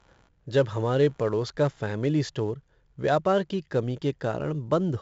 जब हमारे पड़ोस का फ़ैमिली स्टोर व्यापार की कमी के कारण बंद